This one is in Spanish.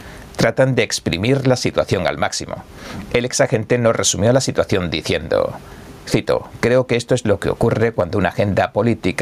tratan de exprimir la situación al máximo. El exagente nos resumió la situación diciendo, cito, creo que esto es lo que ocurre cuando una agenda política